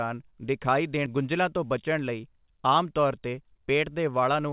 ਦਿਖਾਈ ਦੇਣ ਗੁੰਝਲਾਂ ਤੋਂ ਬਚਣ ਲਈ ਆਮ ਤੌਰ 'ਤੇ ਪੇਟ ਦੇ ਵਾਲਾਂ ਨੂੰ